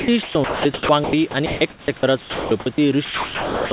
British संसदेचो वांगडी आनी एक्स्चेकराचो कुलपती ऋषी